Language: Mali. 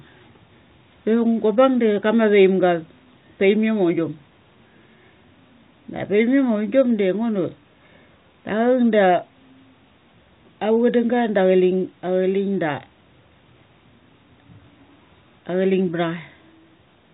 Pe va gua bung de chama vaimga, paimiom maungiom. De paim iom ma aumgi om da ngo da aukda ava chadung ga da achling, a chaling da achaling bthacha.